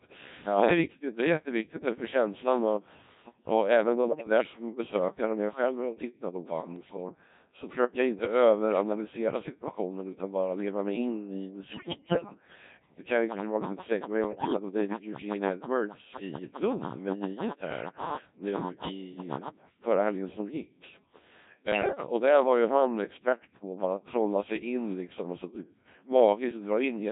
ja. Det är viktigt, det är jätteviktigt är för känslan och, och även då när man är där som besökare, när jag själv är och tittar på band så, så försöker jag inte överanalysera situationen utan bara leva mig in i musiken. Det kan ju kanske vara en liten segway. Jag var och tittade på David Eugene Edwards i Lund, mejeriet här, nu i förra helgen som gick. Eh, och det var ju han expert på bara trolla sig in liksom och så alltså typ magiskt dra in hela